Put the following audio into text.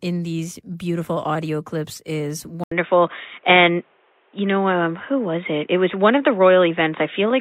in these beautiful audio clips is wonderful. And you know, um, who was it? It was one of the royal events. I feel like